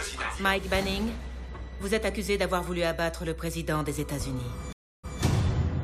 d'assassinat. Mike Banning, vous êtes accusé d'avoir voulu abattre le président des États-Unis.